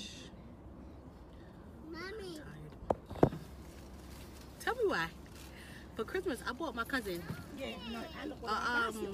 Mommy. Tell me why. For Christmas, I bought my cousin. Yeah, no, I look